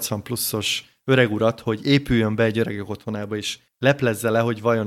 80 pluszos öreg urat, hogy épüljön be egy öregek otthonába, és leplezze le, hogy vajon